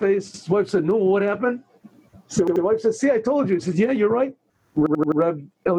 face. His wife said, No, what happened? So the wife said, See, I told you. He said, Yeah, you're right. Reb